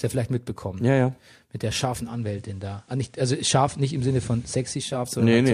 du ja vielleicht mitbekommen. Ja, ja. Mit der scharfen Anwältin da. Ah, also scharf nicht im Sinne von sexy scharf, sondern nee,